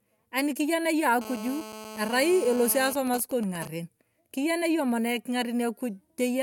anikiyen ing'o akuju arai elosi aromas kon ng'aran kiyen yongomono eking'aren akuj teyen